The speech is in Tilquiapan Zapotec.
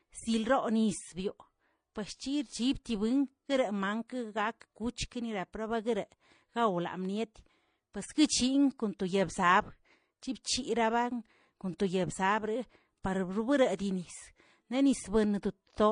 silroo nisbioꞌ, pues chib chibtidioꞌ jeremakəlaa kuchkiniranparbe gaolamiet pues kichin konto yebbzab chibchiraban kontoyebzabreꞌe parebxoboderini nenisbendotoꞌo